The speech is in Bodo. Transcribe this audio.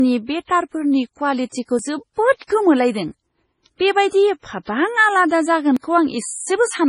बे तारफोरनि क्वालिटिखौ जोबोद गोमोलायदों। बेबायदि एफाबां आलादा जागोनखौ आं इसेबो